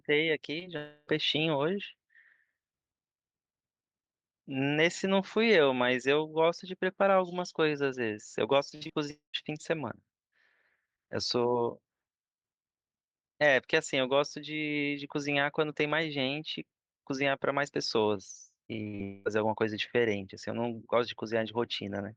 jantei aqui, jantei peixinho hoje. Nesse não fui eu, mas eu gosto de preparar algumas coisas às vezes. Eu gosto de cozinhar de fim de semana. Eu sou. É, porque assim, eu gosto de, de cozinhar quando tem mais gente, cozinhar pra mais pessoas e fazer alguma coisa diferente. Assim, eu não gosto de cozinhar de rotina, né?